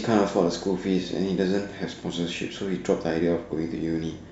can't afford school fees and he doesn't have so he dropped the idea of going to uni